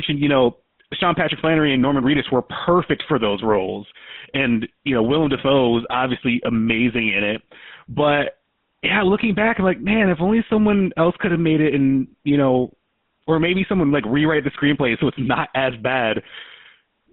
mention, you know, Sean Patrick Flanery and Norman Reedus were perfect for those roles. And, you know, Willem Dafoe was obviously amazing in it. But yeah, looking back, I'm like, man, if only someone else could have made it and, you know, or maybe someone like rewrite the screenplay so it's not as bad